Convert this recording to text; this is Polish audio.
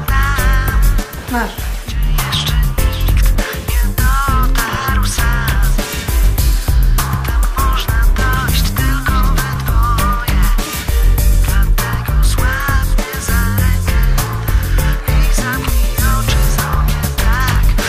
Masz.